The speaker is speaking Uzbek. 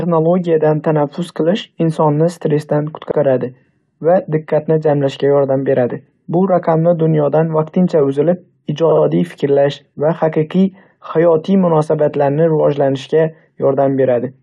Texnologiyadan tanaffus qilish insonni stressdan qutqaradi va diqqatni jamlashga yordam beradi. Bu raqamli dunyodan vaqtincha uzilib, ijodiy fikrlash va haqiqiy hayotiy munosabatlarni rivojlantirishga imkon yaratadi.